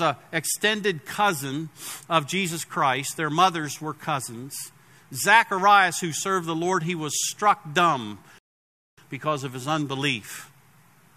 an extended cousin of Jesus Christ, their mothers were cousins. Zacharias, who served the Lord, he was struck dumb because of his unbelief.